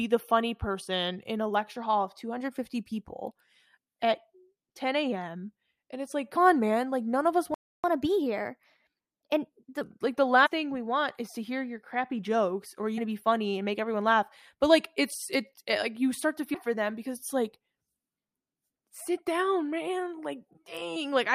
be the funny person in a lecture hall of 250 people at 10 a.m. And it's like, come on, man, like none of us want to be here. And the like the last thing we want is to hear your crappy jokes or you to be funny and make everyone laugh. But like it's it, it like you start to feel for them because it's like sit down, man. Like, dang. Like, I